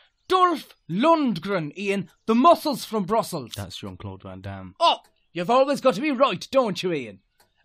Dolph Lundgren, Ian, the muscles from Brussels. That's Jean Claude Van Damme. Oh, you've always got to be right, don't you, Ian?